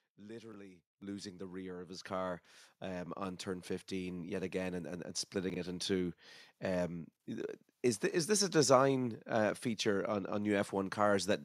literally losing the rear of his car um, on turn 15 yet again and, and, and splitting it into um, is, th- is this a design uh, feature on, on new f1 cars that,